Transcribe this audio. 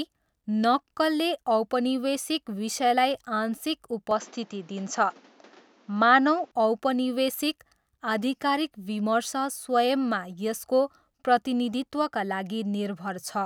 नक्कलले औपनिवेशिक विषयलाई आंशिक उपस्थिति दिन्छ, मानौँ 'औपनिवेशिक' आधिकारिक विमर्श स्वयंमा यसको प्रतिनिधित्वका लागि निर्भर छ।